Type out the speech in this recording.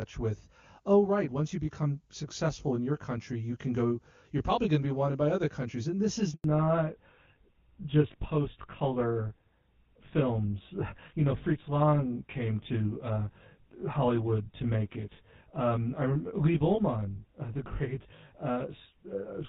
with. Oh, right. Once you become successful in your country, you can go. You're probably going to be wanted by other countries, and this is not just post color films. You know, Fritz Lang came to uh, Hollywood to make it. Um, I remember Liv Ullmann, uh, the great, uh, uh I was